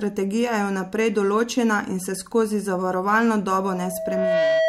strategija je vnaprej določena in se skozi zavarovalno dobo ne spreminja.